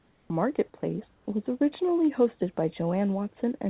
"Marketplace" was originally hosted by Joan Watson and